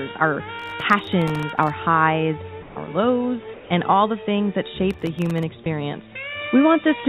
our passions, our highs, our lows, and all the things that shape the human experience. We want this to